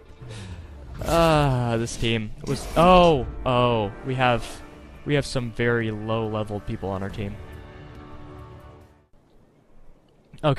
Ah, uh, this team was... Oh, oh, we have... We have some very low-level people on our team. Okay,